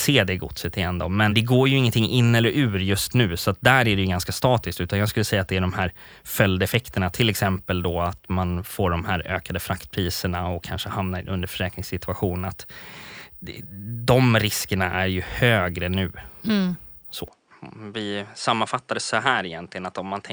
se det godset igen. Då. Men det går ju ingenting in eller ur just nu, så att där är det ganska statiskt, utan jag skulle säga att det är de här följdeffekterna, till exempel då att man får de här ökade fraktpriserna och kanske hamnar i en underförsäkringssituation. Att de riskerna är ju högre nu. Mm. Så. Vi sammanfattar det så här egentligen, att om man